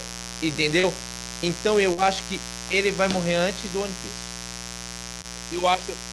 é- entendeu? Então eu acho que ele vai morrer antes do One Piece. Eu acho